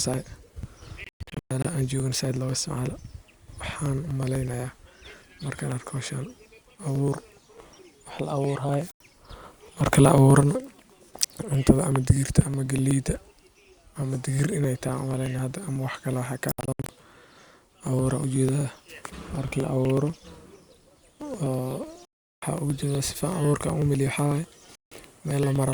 ukasayo oo melaxa aan jogo na zaid loga isticmalo waxan umalenaya markan arko howshan abuur wax lacaburayo marki lacaburo na cuntada ama digirta ama gileyda ama digir iney taxay umalena hatha ama waxkale aaxadan bo abuur ban ujeda marki lacaburo saan umaleye meel lamaro